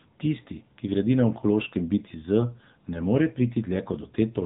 Tisti, ki gradi na ontološkem biti z, ne more priti dlje kot do te